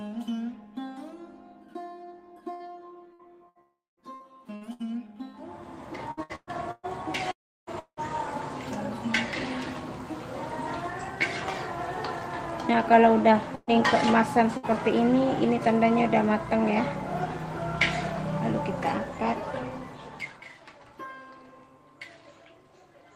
Nah kalau udah kuning keemasan seperti ini, ini tandanya udah matang ya. Lalu kita angkat.